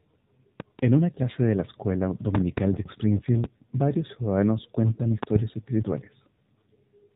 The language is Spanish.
En una clase de la escuela dominical de Springfield, varios ciudadanos cuentan historias espirituales.